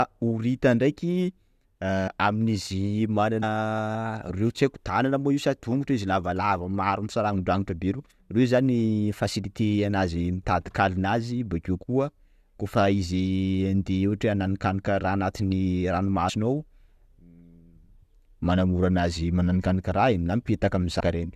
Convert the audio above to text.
horita ndraiky, amin'izy manana reo tsy haiko tanana moa io sa tongotra izy lavalava maro misarangondrangotra be reo, reo zamy mi-faciliter anazy mitady kalinazy bokeo koa kôfa izy andeha ohatra ananikanika raha anatiny ranomasina ao, manamora anazy mananikanika raha e, na mipetaka aminy zaka reny